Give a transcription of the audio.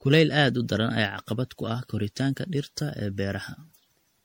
Kuleyl aad u daran ayaa caqabad ku ah koritaanka dhirta ee beeraha.